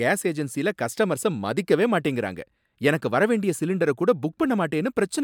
case ஏஜென்ஸில கஸ்டமர்ஸ மதிக்கவே மாட்டேங்கறாங்க, எனக்கு வர வேண்டிய சிலிண்டர கூட புக் பண்ண மாட்டேனு பிரச்சனை